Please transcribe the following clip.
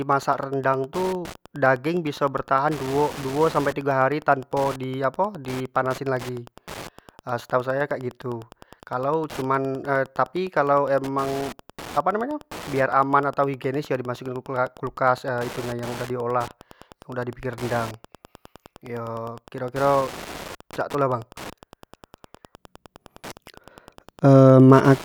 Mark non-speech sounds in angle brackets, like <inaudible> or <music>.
masak rendang tu daging biso bertahan duo-duo sampai tigo hari tanpo di apo di panasin lagi setau sayo kayak gitu, kalau cuman <hesitation> tapi kalau emang apo namo nyo biar aman atau hygienis yo masuk kan kulkas itu nyo daging nyo yang udah di olah uda di bukin rendang kiro-kiro cak itu lah bang. <hesitation> mak aku